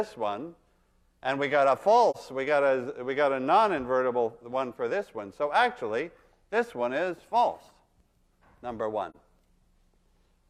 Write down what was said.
this one, and we got a false, we got a, we got a non-invertible one for this one. So actually, this one is false, number one.